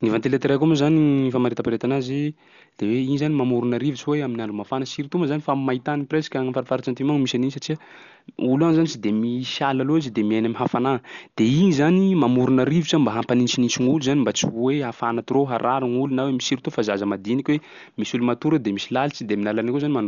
Ny ventilateur koa moa zany ny famariparitana azy de iny zany mamorona rivotsy hoe amin'ny andro mafana surtout moa zany fa am'maintany presque agny am'farifaritsy antimo agny misy an'iny satsia olo any zany tsy de misy ala loatsy de miainy am'hafanà. De igny zany mamorona rivotsa mba hampanintsinintsy gn'olo zany mba tsy hoe hafana trop, harary gn'olo na hoe surtout fa zaza madiniky hoe misy olo matory eo de misy lalitsy de amin'ny alalan'iny koa zany